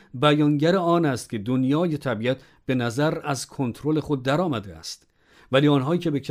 بیانگر آن است که دنیای طبیعت به نظر از کنترل خود درآمده است ولی آنهایی که به